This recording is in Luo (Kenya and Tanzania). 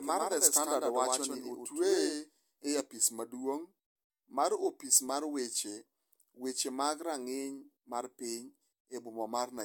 mar The Standard owacho ni, otweye e apis maduong' mar opis mar weche weche mag rang'iny mar piny e boma mar